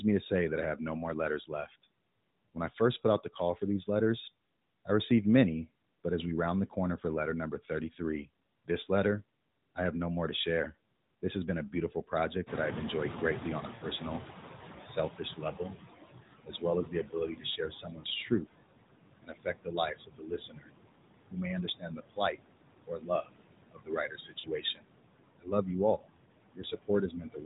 me to say that I have no more letters left. When I first put out the call for these letters, I received many, but as we round the corner for letter number 33, this letter, I have no more to share. This has been a beautiful project that I have enjoyed greatly on a personal and selfish level, as well as the ability to share someone's truth and affect the lives of the listener who may understand the plight or love of the writer's situation. I love you all. Your support has meant the